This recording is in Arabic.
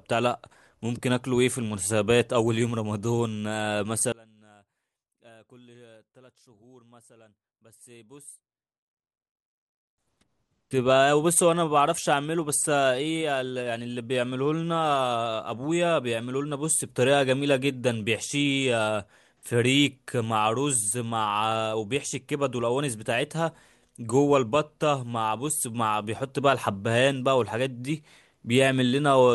بتاع لا ممكن اكله ايه في المناسبات اول يوم رمضان آه، مثلا آه، آه، كل ثلاث شهور مثلا بس بص تبقى بص هو انا ما بعرفش اعمله بس آه، ايه ال- يعني اللي بيعمله لنا ابويا بيعمله لنا بص بطريقه جميله جدا بيحشيه آه، فريك مع رز مع آه، وبيحشي الكبد والاوانس بتاعتها جوه البطه مع بص مع بيحط بقى الحبهان بقى والحاجات دي بيعمل لنا و-